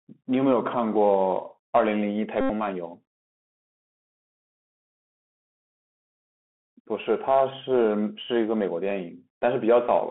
你有没有看过《二零零一太空漫游》？不是，它是是一个美国电影，但是比较早